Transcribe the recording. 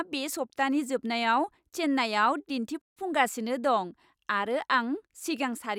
बे सप्तानि जोबनायाव चेन्नाईआव दिन्थिफुंगासिनो दं आरो आं सिगां